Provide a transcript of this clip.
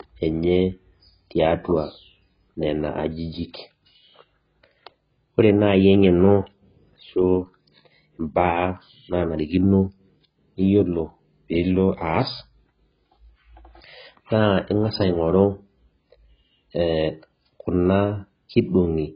enye tiatua nena ajijik, ore naaji eng'eno araki imbaa naanarikino peyie ilo aas naa ing'as aing'oru kuna kindong'i